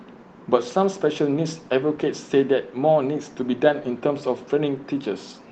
but some special needs advocates say that more needs to be done in terms of training teachers